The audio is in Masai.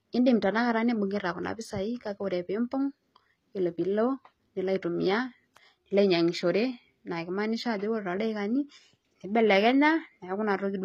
idim tenakata nebungita Kuna pisai kake ore piimba ore piilo nilo aitumiya nilo anyiangishore neeku keimaanisha ore toldaiikani nibelekenya neeku inatoki